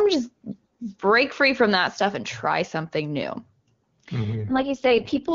to just break free from that stuff and try something new mm-hmm. and like you say people